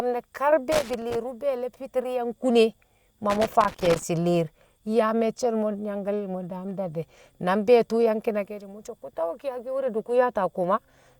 abe̱e̱bi̱ li̱i̱r wṵ be̱e̱le̱ fi̱ti̱r yang kune, ma mṵ faa ke̱e̱shi̱ li̱i̱r yaa me̱cce̱l mo̱ nambe̱e̱ tṵṵ yang ki̱yake̱ were yaata koma,